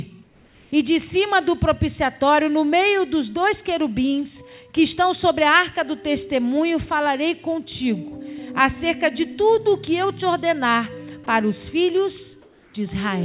E de cima do propiciatório, no meio dos dois querubins que estão sobre a arca do testemunho, falarei contigo acerca de tudo o que eu te ordenar para os filhos de Israel.